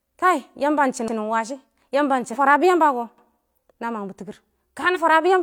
kaɪ yamba ɪng shɪnɪn wa shɪ, yamba ɪng fwarabʊ yamba kɔ na mangbɔ shɪnɪn tɪkɪr, kana fwarabɔ yamba